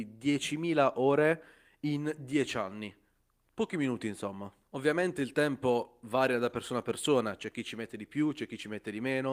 10.000 ore in 10 anni. Pochi minuti, insomma. Ovviamente il tempo varia da persona a persona, c'è chi ci mette di più, c'è chi ci mette di meno,